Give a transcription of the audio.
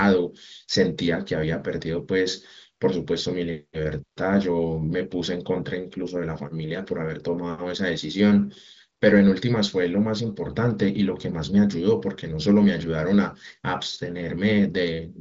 sentía que había perdido, pues, por supuesto, mi libertad. Yo me puse en contra incluso de la familia por haber tomado esa decisión. Pero en últimas fue lo más importante y lo que más me ayudó, porque no solo me ayudaron a abstenerme de,